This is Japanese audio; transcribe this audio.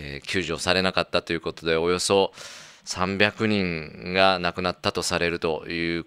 ー、救助されなかったということでおよそ300人が亡くなったとされるという